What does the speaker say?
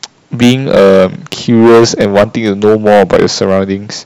being uh curious and wanting to know more about your surroundings